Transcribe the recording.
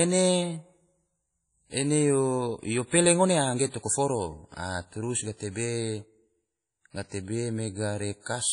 ene, ene yo pele ngone angge toko foro, trus gatebe mega re